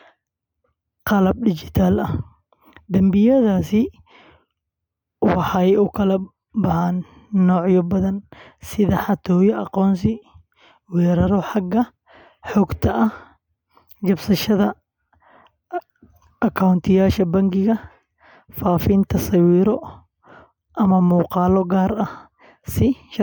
qalab dijitaal ah. Dambiyadaasi waxay u kala baxaan noocyo badan sida xatooyo aqoonsi, weerarro xagga xogta ah, jabsashada koontooyinka bangiyada, faafinta sawirro ama muuqaallo gaar ah si